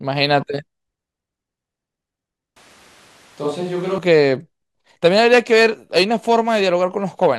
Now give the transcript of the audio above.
imagínate. Entonces yo creo que También habría que ver, hay una forma de dialogar con los Covenant.